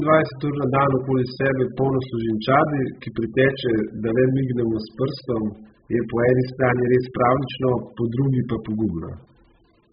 štiriindvajset ur na dan okoli sebe polno služinčadi, ki priteče, da le mignemo s prstom, je po eni strani res pravljično, po drugi pa pogubno!